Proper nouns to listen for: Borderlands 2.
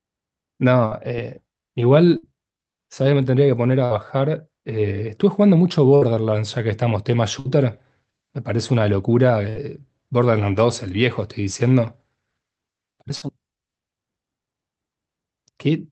No, eh, igual. ¿Sabes? Me tendría que poner a bajar. Eh, estuve jugando mucho Borderlands, ya que estamos tema shooter. Me parece una locura. eh, Borderlands 2, el viejo, estoy diciendo. Es un, qué